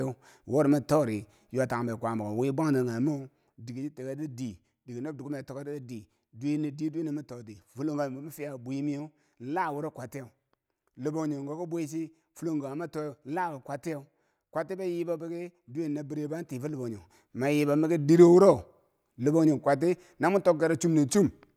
weyeu wori matore yuwa tangba kwama go we bwanten ti kanghe mo dike chi toke ke dei, dike nob dukumeb toke ri ki dei duwene diye duwene matoti fulongka miko mo fiya bwe miyeu laworo kwait tiyeu lonbangjongo ke bwichi fullonkako matowe lawo kwatiyeu, kwaiti boyi bo boki dwen na bire bo anti fo lo bangjong mayibo miki diro woro, labongjong kwatti no mo tokkero chomri chom